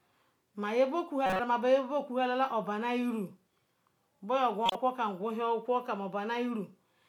ma ya bo kuhala my yin bukohala oyobana iru